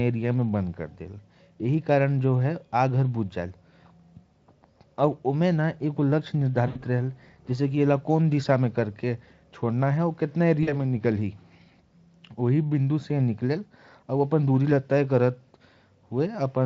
है और आग को